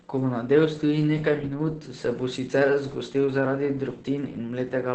Ko nadev stoji nekaj minut, se bo sicer zgostil zaradi drobtin in mletega